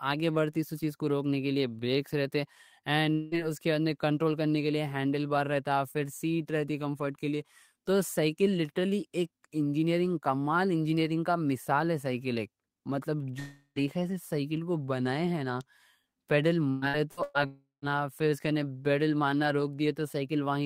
آگے بڑھتی رہتی ہے، اس کو روکنے کے لئے بریکس رہتے ہیں۔ پھر کنٹرول کرنے کے لئے ہینڈل بار رہتا ہے، اور کمفورٹ کے لئے سیٹ رہتی ہے۔ تو سائیکل لٹرلی انجینئرنگ کا کمال، انجینئرنگ کی مثال ہے۔ پیڈل مارے تو آگے جاتی، پیڈل مارنا روک دیئے تو